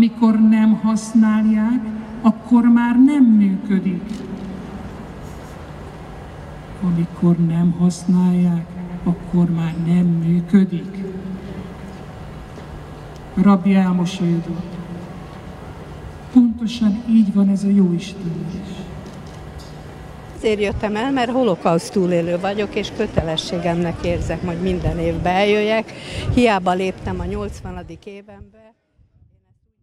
Amikor nem használják, akkor már nem működik. Amikor nem használják, akkor már nem működik. Rabbi elmosolyodott. Pontosan így van ez a Isten is. Azért jöttem el, mert holokauszt túlélő vagyok, és kötelességemnek érzek, hogy minden évben eljöjjek. Hiába léptem a 80. évembe, én ezt úgy